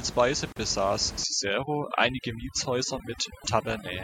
Beispielsweise besaß Cicero einige Mietshäuser mit "tabernae".